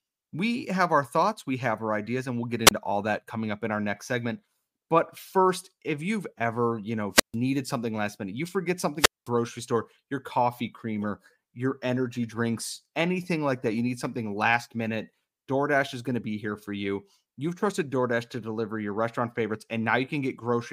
We have our thoughts, we have our ideas, and we'll get into all that coming up in our next segment. But first, if you've ever, you know, needed something last minute, you forget something grocery store, your coffee creamer, your energy drinks, anything like that, you need something last minute, DoorDash is going to be here for you. You've trusted DoorDash to deliver your restaurant favorites, and now you can get grocery